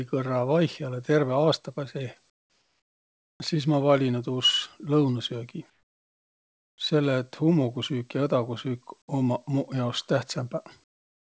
söögikõrra vaihõlõ terve aastaga seeh, sis ma valinuq tuus lõunõsöögi, selle et hummogusüük ja õdagusüük ummaq muq jaos tähtsämbäq.